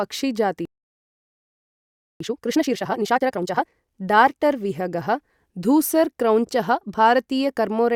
पक्षिजातिषु कृष्णशीर्षः निशाचर क्रौञ्चः, डार्टर् विहगः, धूसर क्रौञ्चः भारतीय कर्मोरन्ट्